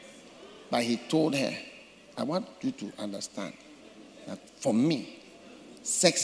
But he told her, I want you to understand that for me, sex